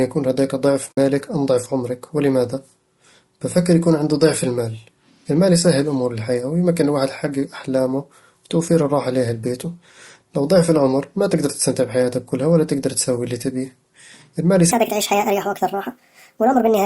يكون لديك ضِعف مالك أم ضِعف عُمرِك؟ ولماذا؟ بفضل أكون عندي ضِعف المال المال يسهل أمور الحياة، ويمكّن الواحد يحقق أحلامه وتوفير الراحة لأهل بيته. لو ضِعف العُمر، ما تقدر تستمتع بحياتك كلها، ولا تقدّر تسوي كل اللي تبيه المال يساعدك تعيش حياة أريح وأكثر راحة، والعمر بالنهاية